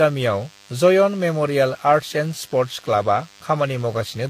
गामिआव Jayan memorial arts and sports क्लबआ खामानि मावगासिनो